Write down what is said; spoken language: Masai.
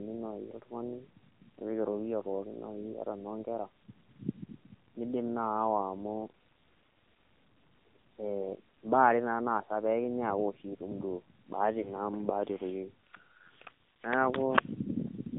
nepik erropiyia nayii ata inoo inkera naidim naa ayawa amu imbaa are naa ake naasa pekinyae aashu bahati amu ninyee naa epoyieki neeku